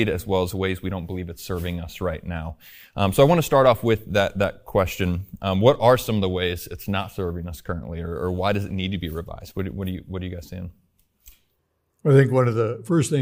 as well as ways we don't believe it's serving us right now. Um, so I want to start off with that that question: um, What are some of the ways it's not serving us currently, or, or why does it need to be revised? What, what do you what are you guys seeing? I think one of the first